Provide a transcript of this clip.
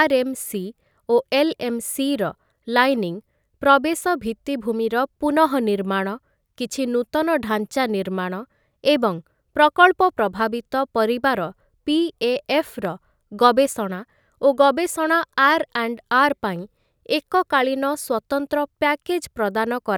RMC. ଓ LMC. ର lining, ପ୍ରବେଶ ଭିତ୍ତିଭୂମିର ପୁନଃନିର୍ମାଣ, କିଛି ନୂତନ ଢାଞ୍ଚା ନିର୍ମାଣ ଏବଂ ପ୍ରକଳ୍ପ ପ୍ରଭାବିତ ପରିବାର ପି.ଏ.ଏଫ୍‌. ର ଗବେଷଣା ଓ ଗବେଷଣା ଆର୍ ଆଣ୍ଡ ଆର୍ ପାଇଁ ଏକକାଳୀନ ସ୍ୱତନ୍ତ୍ର ପ୍ୟାକେଜ୍ ପ୍ରଦାନ